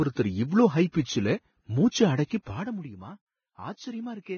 ஒருத்தர் இவ்ளோ ஹை பிச்சுல மூச்ச அடக்கி பாட முடியுமா ஆச்சரியமா இருக்கே